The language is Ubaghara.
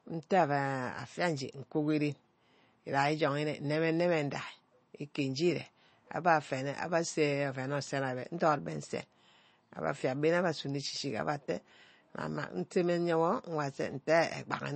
nte affia nje nku ke ren. irai ijurine înem-neme idai. nke nje ire abe fene abe ase oven orchan abe ndot nchen. igaha abe nte ashishigi abbe atte. mmama nseme nyor wor achen nte eh eh gbagi